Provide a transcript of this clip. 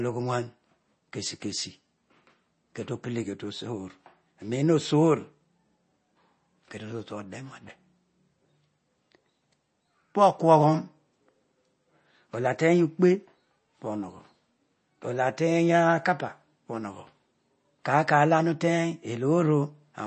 anavloghonuah kesi kesi, ketobeleghi otuosoor memhosoor kedio totu odenodu pokuoghon llateny ukpe pohoyha olo ateny akapa pohogho kaar kaar olo ana utery eloor oh